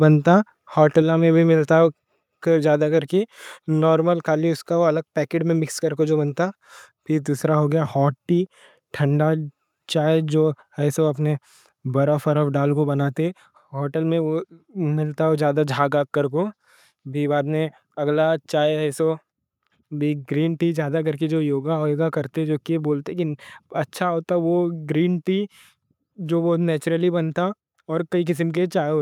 بنتا، ہوٹل میں بھی ملتا جادہ کر کے نارمل خالی اس کا وہ الگ پیکٹ میں مکس کر جو بنتا پھر دوسرا ہو گیا ہاٹ ٹی، ٹھنڈا چائے جو اپنے برف اور ڈال کو بناتے، ہوٹل میں ملتا جادہ، جھاگ کر کو بھی بعد میں اگلا چائے جادہ کر کے جو یوگا کرتے جو کہ بولتے اچھا ہوتا، وہ گرین ٹی، جو جو بہت نیچرلی بنتا اور کئی قسم کے چائے